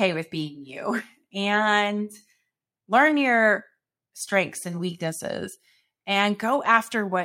with being you and learn your strengths and weaknesses and go after what